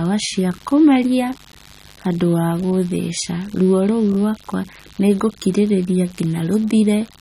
cia kũmeria handũ ha gũtheca. Ruo rũu rwakwa nĩ ngũkirĩrĩria ngina rũthire